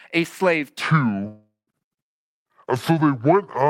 a slave to. And so they went on